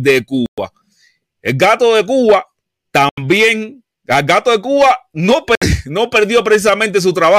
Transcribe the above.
de Cuba. El gato de Cuba también el Gato de Cuba no, no perdió precisamente su trabajo,